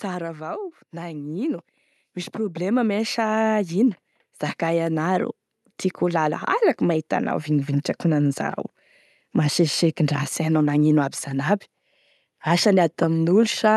sara avao, nagnino, misy problème mein sa ino, zakay ana ro, tiako ho lala, halako mahita anao vignivignitry akona'nizao, maseseky ndraha sy hainao nagnino aby zany aby. Asa niady tamin'olo sa